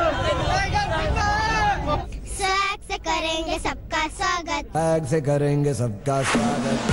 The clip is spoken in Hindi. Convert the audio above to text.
करेंगे सबका स्वागत से करेंगे सबका स्वागत